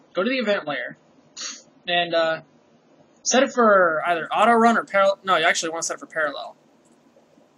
go to the event layer, and uh, set it for either auto run or parallel. No, you actually want to set it for parallel.